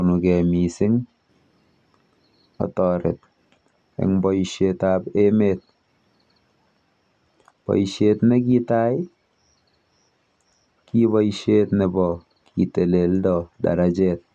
mising atoret eng boishetap emet. Boishet neki tai, ki boishet nepo kiteleldo darajet,